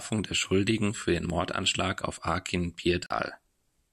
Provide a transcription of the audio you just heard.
der Schuldigen für den Mordanschlag auf Akin Birdal.